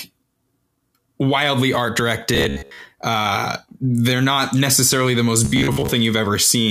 wildly art directed. Uh, they're not necessarily the most beautiful thing you've ever seen.